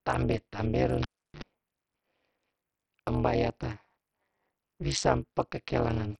wotambe tamberni embaia ta wisa mpekekelanganta